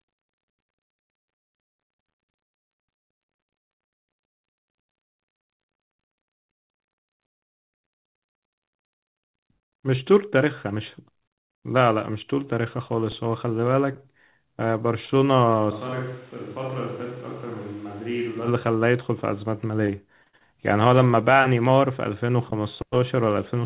مش طول تاريخها مش لا لا مش طول تاريخها خالص هو خلي بالك آه، برشلونة صارف الفترة اللي فاتت أكتر من مدريد وده اللي خلاه يدخل في أزمات مالية يعني هو لما باع نيمار في 2015 ولا